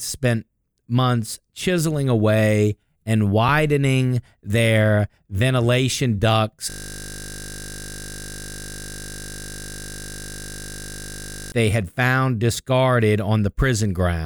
spent months chiseling away and widening their ventilation ducts, they had found discarded on the prison